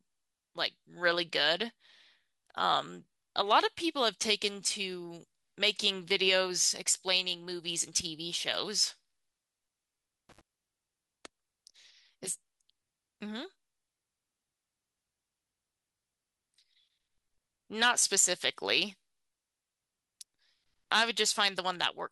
like really good. Um, a lot of people have taken to making videos explaining movies and TV shows. Is hmm Not specifically. I would just find the one that works